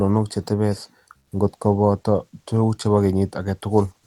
tuloonook che tebees, ngot kobooto tuguuk che po kenyiit age tugul,